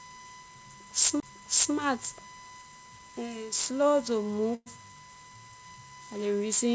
smart and aay slow to move, dah ley reason